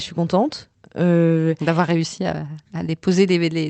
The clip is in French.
je suis contente euh, D'avoir réussi à, déposer